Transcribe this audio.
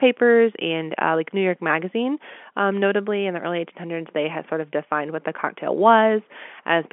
newspapers and uh, like New York Magazine, um, notably in the early 1800s, they had sort of defined what the cocktail was as